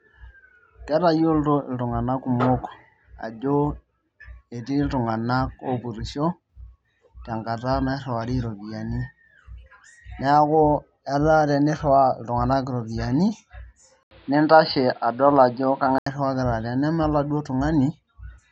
Ketayioloito oltung'anak kuumok ajo ketii iltung'anak oopurrisho tenkata nairriwari iropiyiani, neeku eetaa tenirriwaa iltung'anak iropiyiani nintashe adol ajo kang'ae irriwakita, teneme oladuo tung'ani